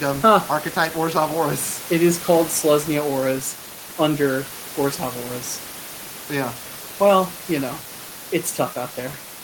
oh, huh. archetype Orzhov Auras. It is called Selesnya Auras under Orzhov Auras. Yeah. Well, you know, it's tough out there.